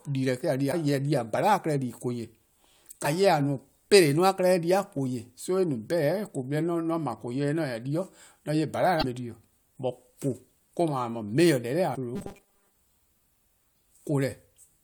dii-deh. An 'yeh di :bhala'-a klehkpeh dii-: :koo:, :a :yeh no peleh-a klehkpeh-a di-a :koo:. So eh better :koo: borlor, :mor 'on 'ble :koo: :mor 'on 'ye :bhala' mu or dhen. bu :koo: or-: no :a-a' major deh :dha 'bluhba :daa ken. :koo deh,